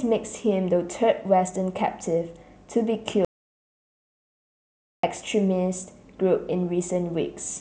makes him the third Western captive to be killed extremist group in recent weeks